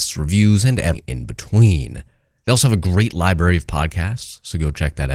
reviews, and everything in between. They also have a great library of podcasts, so go check that